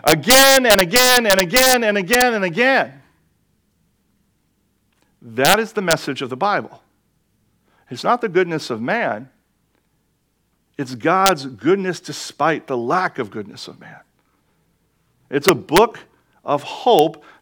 again and again and again and again and again. That is the message of the Bible. It's not the goodness of man, it's God's goodness despite the lack of goodness of man. It's a book of hope